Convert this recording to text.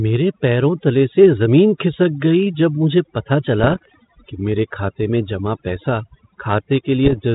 मेरे पैरों तले से जमीन खिसक गई जब मुझे पता चला कि मेरे खाते में जमा पैसा खाते के लिए